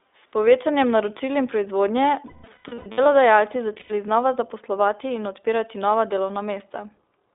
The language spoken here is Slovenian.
S povečanjem naročil in proizvodnje pa so tudi delodajalci začeli znova zaposlovati in odpirati nova delovna mesta.